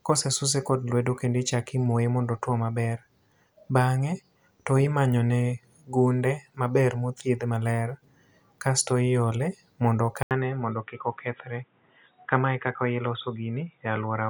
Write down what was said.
Kosesuse kod lwedo kendo ichak imoye mondo otwo maber. Bangé to imanyone gunde maber mothiedh maler, kasto iole mondo okane mondo kik okethre, Kamae e kaka iloso gini e alworawa.